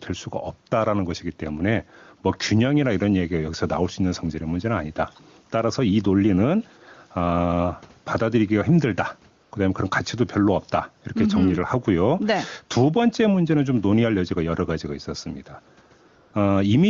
될 수가 없다라는 것이기 때문에 뭐 균형이나 이런 얘기가 여기서 나올 수 있는 성질의 문제는 아니다. 따라서 이 논리는 아, 받아들이기가 힘들다. 그다음에 그런 가치도 별로 없다 이렇게 정리를 하고요. 네. 두 번째 문제는 좀 논의할 여지가 여러 가지가 있었습니다. 어,